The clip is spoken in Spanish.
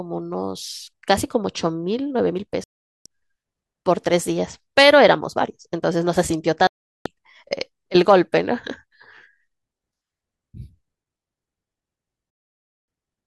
como unos, casi como ocho mil, nueve mil pesos por tres días, pero éramos varios, entonces no se sintió tanto el, eh, el golpe, ¿no?